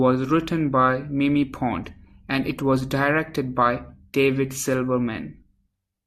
was written by Mimi Pond, and it was directed by David Silverman.